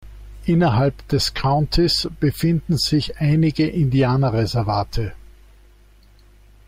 Innerhalb des Countys befinden sich einige Indianerreservate.